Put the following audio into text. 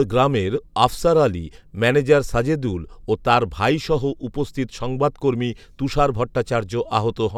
গ্রামের আফসার আলী, ম্যানেজার সাজেদুল ও তার ভাইসহ উপস্থিত সংবাদকর্মী তুষার ভট্টাচার্য আহত